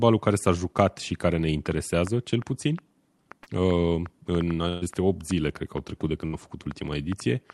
care s-a jucat și care ne interesează, cel puțin. Uh, în aceste 8 zile, cred că au trecut de când am făcut ultima ediție.